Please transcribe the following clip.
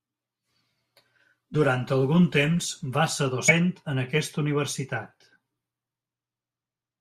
Durant algun temps va ser docent en aquesta Universitat.